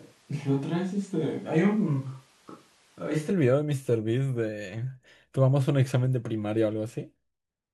la otra vez, este, hay un... ¿Viste el video de MrBeast de... Tomamos un examen de primaria o algo así?